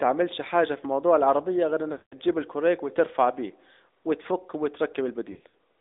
متعملش حاجة في موضوع العربية غير انك هتجيب الكوريك وترفع بيه وتفك وتركب البديل